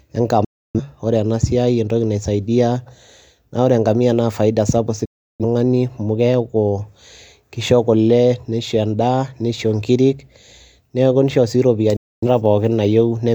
e ngamia, ore ena siai entoki naisaidia naa ore engamia naa faida sapuk sininye toltung'ani amu keeku kisho kule, nisho endaa, nisho nkirik, neeku nisho sii iropiani enkata nayeu